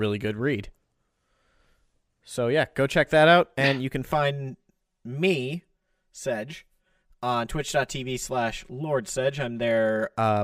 really good read. So yeah, go check that out, and you can find me, Sedge, on twitch.tv slash Lord Sedge. I'm there uh,